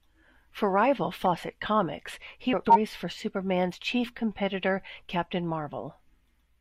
For rival Fawcett Comics, he wrote stories for Superman's chief competitor Captain Marvel.